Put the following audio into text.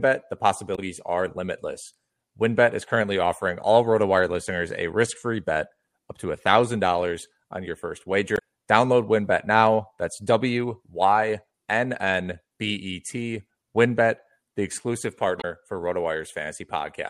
WynnBET, the possibilities are limitless. WynnBET is currently offering all RotoWire listeners a risk free bet up to $1,000 on your first wager. Download WynnBET now. That's W Y N N B E T. WynnBET, the exclusive partner for RotoWire's fantasy podcast.